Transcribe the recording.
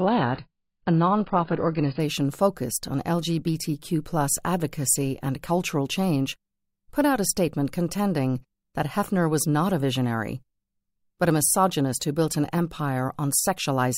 GLAAD, a nonprofit organization focused on LGBTQ advocacy and cultural change, put out a statement contending that Hefner was not a visionary, but a misogynist who built an empire on sexualizing